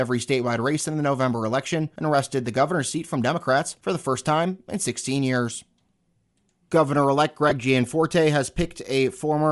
every statewide race in the November election and wrested the governor's seat from Democrats for the first time time in 16 years. Governor elect Greg Gianforte has picked a former